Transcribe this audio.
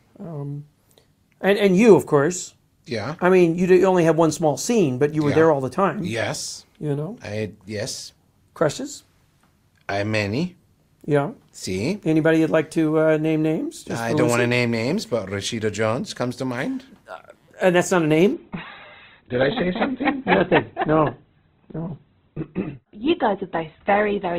Um, and and you, of course. Yeah. I mean, you only had one small scene, but you were yeah. there all the time. Yes. You know. I yes. Crushes. I many. Yeah. See? Anybody you'd like to uh, name names? I don't want to name names, but Rashida Jones comes to mind. Uh, and that's not a name? Did I say something? Nothing. No. No. you guys are both very, very